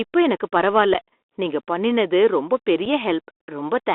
இப்ப எனக்கு பரவாயில்ல. நீங்க பண்ணினது ரொம்ப பெரிய ஹெல்ப். ரொம்ப